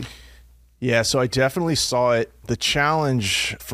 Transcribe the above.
Yeah, so I definitely saw it. The challenge for